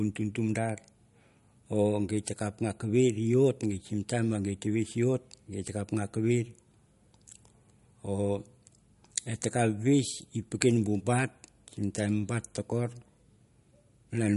tumtumrar git tem no vis lot with tanga kawir lot sim or et ta vis e pikin bu bat ta kor. malan